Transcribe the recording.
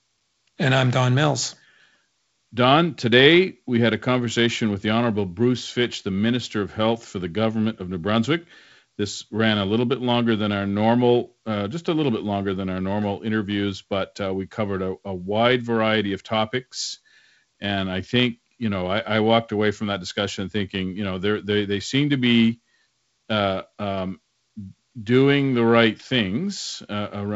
And I'm Don Mills. Don, today we had a conversation with the Honorable Bruce Fitch, the Minister of Health for the Government of New Brunswick. This ran a little bit longer than our normal, uh, just a little bit longer than our normal interviews, but uh, we covered a, a, wide variety of topics. And I think, you know, I, I walked away from that discussion thinking, you know, they they seem to be uh, um, doing the right things uh, around